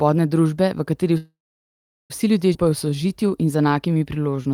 svobodne družbe, v kateri vsi ljudje skupaj v sožitju in z enakimi priložnostmi.